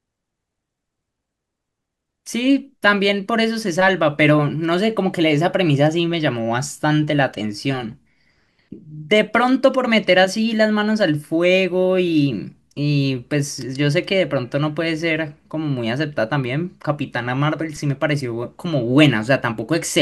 Sí, también por eso se salva, pero no sé, como que esa premisa sí me llamó bastante la atención. De pronto por meter así las manos al fuego y, y pues yo sé que de pronto no puede ser como muy aceptada también. Capitana Marvel sí me pareció bu- como buena, o sea, tampoco